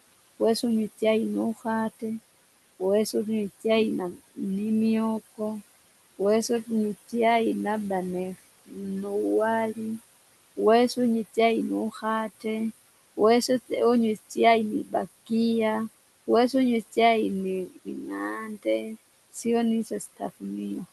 wesa unywe itsyai nuhate, wesa unywe ichai nam- nimwoko, wesa unywe ichai labda neh- nuwari, uwesa unye ichai nuhate, wesautsi unywe itsyai nibakia, wesa unywe unywe ischai ni- ning'ande, sioni isyo sitafunio